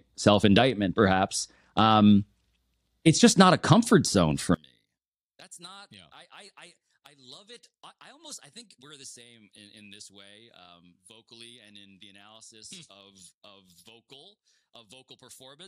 self indictment perhaps. Um, it's just not a comfort zone for me. That's not. Yeah. I, I I I love it. I, I almost I think we're the same in, in this way, um, vocally and in the analysis hmm. of of vocal of vocal performance.